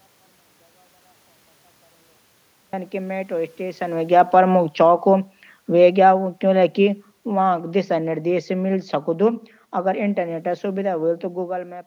जैसे metro station या प्रमुख चौक, क्योंकि वहाँ दिशा-निर्देश मिल सकते हैं। अगर इंटरनेट की सुविधा हो, तो गूगल मैप्स